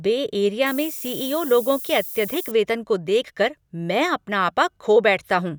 बे area में CEO. लोगों के अत्यधिक वेतन को देखकर मैं अपना आपा खो बैठता हूँ।